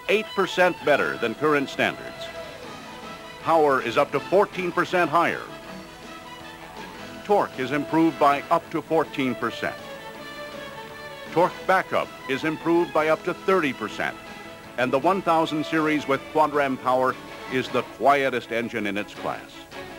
8% better than current standards. Power is up to 14% higher. Torque is improved by up to 14%. Torque backup is improved by up to 30%. And the 1000 series with Quadram power is the quietest engine in its class.